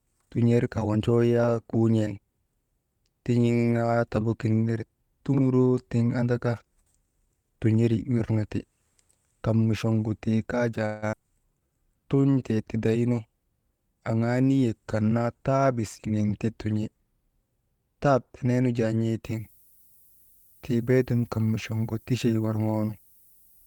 tun̰erka wonjoo yak wun̰en tin̰iŋ naa tabugin ner tuŋuroo tiŋ andaka, tin̰eri wir nu ti kaŋ muchoŋgu tii kaa jaa, tun̰tee tidaynu aŋaa niyek kan naa taaba siŋen ti tun̰I, taap tenen jaa n̰eetiŋ tii beedum kaŋ muchoŋgu tichey worŋoonu,